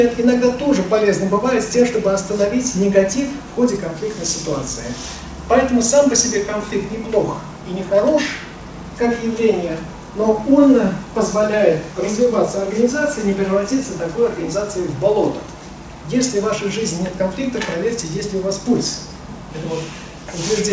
иногда тоже полезно бывает с тем, чтобы остановить негатив в ходе конфликтной ситуации. Поэтому сам по себе конфликт неплох и не хорош как явление, но он позволяет развиваться организации, не превратиться такой организации в болото. Если в вашей жизни нет конфликта, проверьте, есть ли у вас пульс. Это вот утверждение